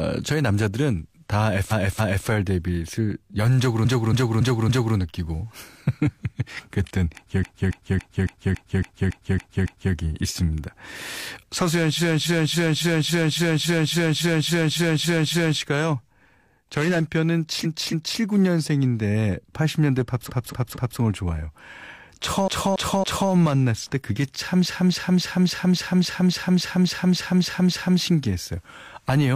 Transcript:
저희 남자들은 다 FR 데이빗을 연적으로 느끼고 그랬던 기억이 있습니다. 서수연 씨가요. 저희 남편은 79년생인데 80년대 팝송을 좋아해요. 처음 만났을 때 그게 참 신기했어요. 아니요.